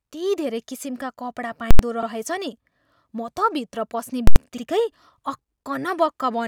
कति धेरै किसिमका कपडा पाइँदो रहेछ नि! म त भित्र पस्ने बित्तिकै अक्क न बक्क बनेँ।